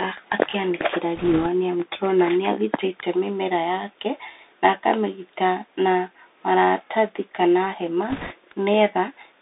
akĩanĩkĩra riũa, nĩtũrona nĩagitĩte mĩmera yake, nakamĩgita na maratathi kana hema, nĩgetha